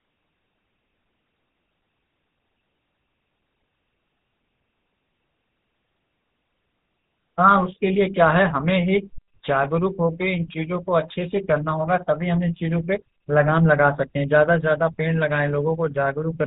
हाँ उसके लिए क्या है हमें ही जागरूक होकर इन चीजों को अच्छे से करना होगा तभी हम इन चीजों पे लगाम लगा सकते हैं ज्यादा से ज्यादा पेड़ लगाएं लोगों को जागरूक